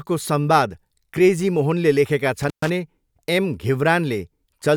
संवाद क्रेजी मोहनले लेखेका भने एम घिब्रानले